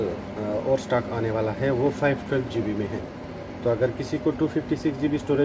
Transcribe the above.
और स्टॉक आने वाला है वो फाइव ट्वेल्व जी में है तो अगर किसी को two fifty six G B storage